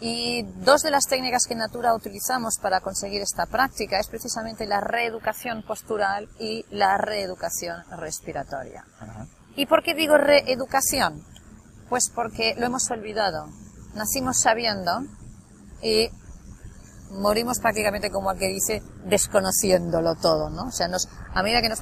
Y dos de las técnicas que en Natura utilizamos para conseguir esta práctica es precisamente la reeducación postural y la reeducación respiratoria. ¿Y por qué digo reeducación? Pues porque lo hemos olvidado. Nacimos sabiendo y morimos prácticamente como que dice, desconociéndolo todo, ¿no? O sea, a medida que nos